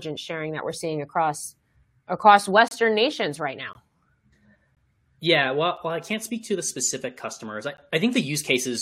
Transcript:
sharing that we're seeing across across western nations right now yeah well, well i can't speak to the specific customers I, I think the use cases